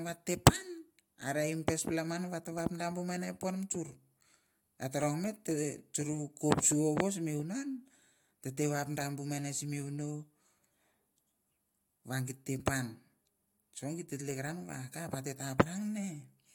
atepan areh firstpl mahn watwat da bu mune pon mutechar ate rong mei ate chorkop siwowos wunan tete wap da bu mehe simi wunoh wah gite pan. Chong kitilkran wah kap ate kapran neh